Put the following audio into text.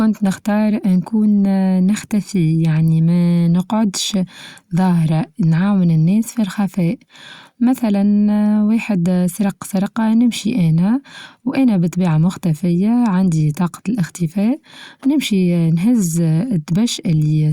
كنت نختار نكون نختفي يعني ما نقعدش ظاهرة نعاون الناس في الخفاء، مثلا آآ واحد سرق-سرق نمشي أنا وأنا بالطبيعة مختفية عندي طاقة الإختفاء نمشي آآ نهز آآ الدبش اللي